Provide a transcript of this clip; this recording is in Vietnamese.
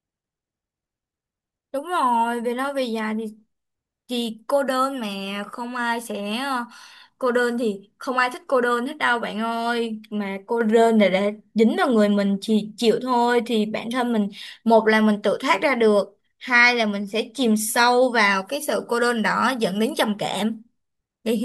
Đúng rồi, về lâu về dài thì thì cô đơn mà không ai sẽ ờ, cô đơn thì không ai thích cô đơn hết đâu bạn ơi mà cô đơn là để dính vào người mình chỉ chịu thôi thì bản thân mình một là mình tự thoát ra được hai là mình sẽ chìm sâu vào cái sự cô đơn đó dẫn đến trầm cảm để hiểu